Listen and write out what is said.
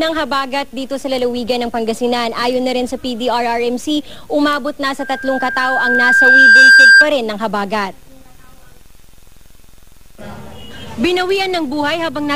ng habagat dito sa lalawigan ng Pangasinan. Ayon na rin sa PDRRMC, umabot na sa tatlong katao ang nasawi bunsod pa rin ng habagat. Binawian ng buhay habang